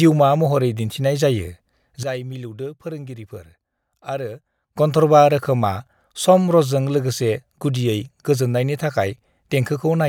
जिवमा महरै दिन्थनाय जायो जाय मिलौदो फोरोंगिरिफोर, आरो गनधर्वा रोखोमा स'म रसजों लोगोसे गुदियै गोजोननायनि थाखाय देंखोखौ